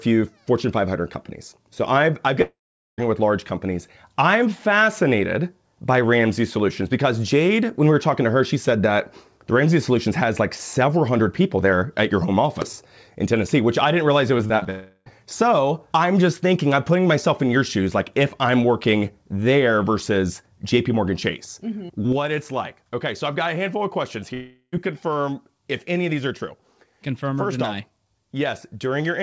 few Fortune 500 companies. So I've, I've got working with large companies. I'm fascinated by Ramsey Solutions because Jade, when we were talking to her, she said that the Ramsey Solutions has like several hundred people there at your home office in Tennessee, which I didn't realize it was that So I'm just thinking, I'm putting myself in your shoes, like if I'm working there versus JP Morgan Chase, mm-hmm. what it's like. Okay, so I've got a handful of questions here, confirm if any of these are true. Confirm First deny. Off, yes, during your interview,